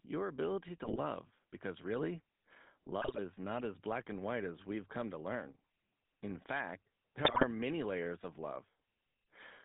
your ability to love, because really, love is not as black and white as we've come to learn. In fact, there are many layers of love